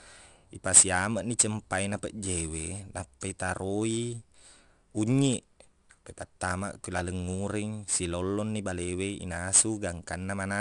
ipasiameqni cempae na pejjewe nappa itaroi unnyiq nappa pattamaq ko laleng uring silollonni balewe inasu gangkanna